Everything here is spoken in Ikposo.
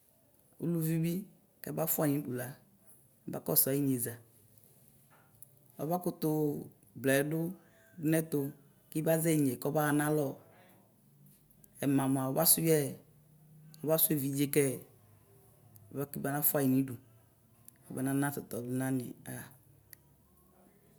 ʋlʋvi bi kaba fʋayi nʋdʋ la ɛbakɔsʋ ayinyeza ɔbakɔtʋ blayɛ nɛtʋ kibazinye kɔbaɣa nalɔ ɛma mʋa ɔbasʋyɛ ɔbasʋ evidzekɛ bʋa kibanafʋa yi nʋdʋ kibana na tatʋ alʋ na ni aɣa